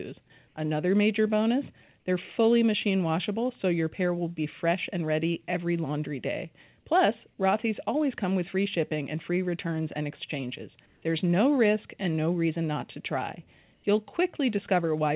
Another major bonus they're fully machine washable, so your pair will be fresh and ready every laundry day. Plus, Rothy's always come with free shipping and free returns and exchanges. There's no risk and no reason not to try. You'll quickly discover why